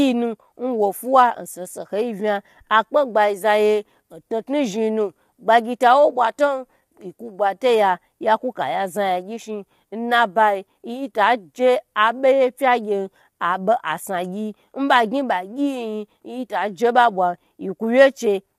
yina nwo fuwa nsohosohoyi vna akpe gbagyi zayi n knu knu zh yinu yiku gbato ya ya kuka ya za yagyi shiyi nabayi nyitaje abe ye pya gyan abo asa gyi nba gyn ba gyi yiyin nyi ta ji ba bwa yi kwu wye che